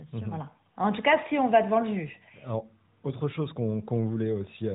sûr. Voilà. En tout cas, si on va devant le juge. Alors, autre chose qu'on voulait aussi